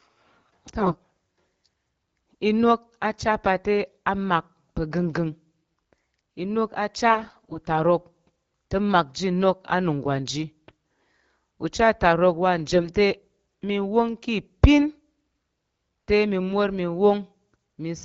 To inok acha pa̱ te a mak pa̱ gənggəng. Inok acha utarok te a mak ji inok anungwan ji. Ucha tarok wa njem te mi wong ki ipin te mi mor mi wong mi